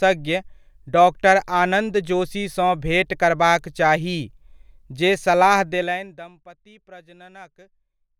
डॉ. आनन्द जोशीसँ भेंट करबाक चाही, जे सलाह देलनि दम्पति प्रजननक